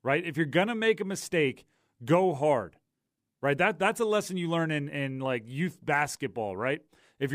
Right? If you're going to make a mistake, go hard. Right? That that's a lesson you learn in in like youth basketball, right? If